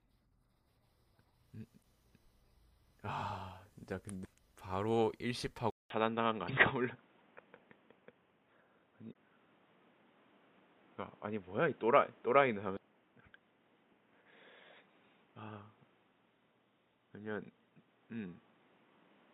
아 진짜 근데 바로 일십하고 차단당한 거 아닌가 몰라 아니 아, 아니 뭐야 이 또라이 또라이는 하면서 아 그러면 음